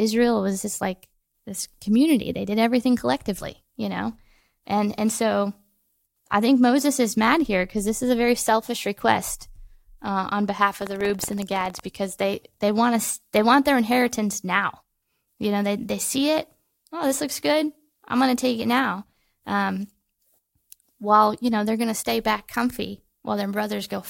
Israel was this like this community. They did everything collectively, you know, and and so I think Moses is mad here because this is a very selfish request uh, on behalf of the Rubes and the Gads because they they want us they want their inheritance now. You know, they they see it. Oh, this looks good. I'm going to take it now. Um, while you know they're going to stay back comfy while their brothers go